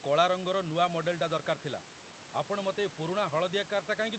କଳା ରଙ୍ଗର ନୂଆ ମଡେଲଟା ଦରକାର ଥିଲା । ଆପଣ ମତେ ଏ ପୁରୁଣା ହଳଦିଆ କାର୍‌ଟା କାହିଁକି